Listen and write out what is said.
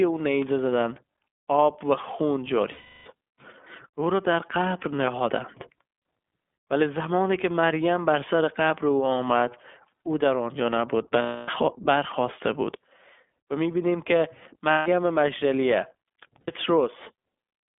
او نیزه زدن آب و خون جاری او را در قبر نهادند ولی زمانی که مریم بر سر قبر او آمد او در آنجا نبود بلکه برخواسته بود و میبینیم که مریم مجدلیه پتروس